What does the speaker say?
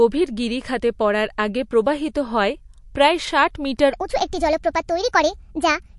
গভীর গিরিখাতে পড়ার আগে প্রবাহিত হয়, প্রায় ষাট মিটার উঁচু একটি জলপ্রপাত তৈরি করে যা